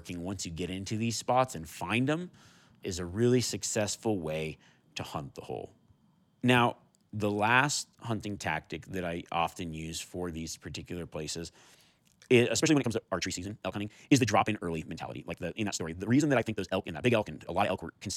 working once you get into these spots and find them is a really successful way to hunt the hole. Now, the last hunting tactic that I often use for these particular places, especially when it comes to archery season, elk hunting, is the drop in early mentality. Like the in that story, the reason that I think those elk and that big elk and a lot of elk were